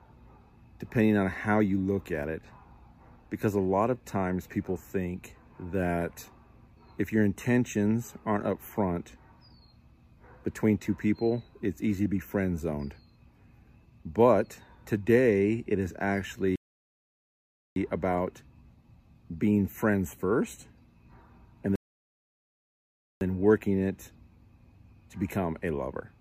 depending on how you look at it because a lot of times people think that if your intentions aren't up front, between two people, it's easy to be friend zoned. But today it is actually about being friends first and then working it to become a lover.